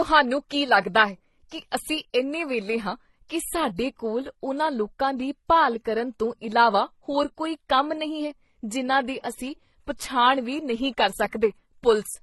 ਤੁਹਾਨੂੰ ਕੀ ਲੱਗਦਾ ਹੈ ਕੀ ਅਸੀਂ ਇੰਨੇ ਵਿਹਲੇ ਹਾਂ ਕੀ ਸਾਡੇ ਕੋਲ ਉਨ੍ਹਾਂ ਲੋਕਾਂ ਦੀ ਭਾਲ ਕਰਨ ਤੋਂ ਇਲਾਵਾ ਹੋਰ ਕੋਈ ਕੰਮ ਨਹੀਂ ਹੈ ਜਿਨ੍ਹਾਂ ਦੀ ਅਸੀਂ ਪਛਾਣ ਵੀ ਨਹੀਂ ਕਰ ਸਕਦੇ? ਪੁਲਿਸ